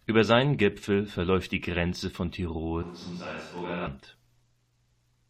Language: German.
Über seinen Gipfel verläuft die Grenze von Tirol zum Salzburger Land.